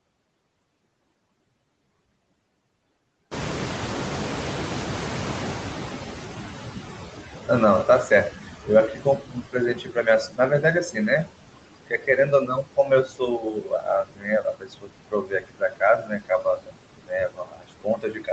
Ah, não, tá certo. Eu aqui comprei um presente para minha. Na verdade, assim, né? Que querendo ou não, como eu sou a, né, a pessoa que provê aqui para casa, né? Acaba, né? As contas de casa